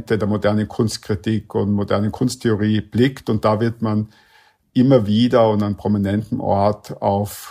der modernen Kunstkritik und modernen Kunsttheorie blickt. Und da wird man immer wieder und an prominentem Ort auf